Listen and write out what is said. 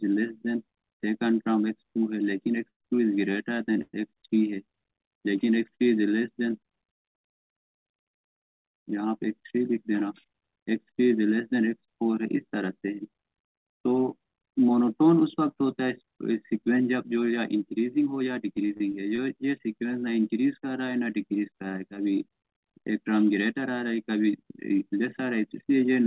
less than second term x two है लेकिन x two is greater than x three है लेकिन x three is less than यहाँ पे एक्स थ्री लिख देना x three is less than x four है इस तरह से है तो मोनोटोन उस वक्त होता है सीक्वेंस जब जो या इंक्रीजिंग हो या डिक्रीजिंग है जो ये सीक्वेंस ना इंक्रीज कर रहा है ना डिक्रीज कर रहा है कभी एक ट्रम ग्रेटर आ रहा है कभी लेस आ रहा है इसलिए ये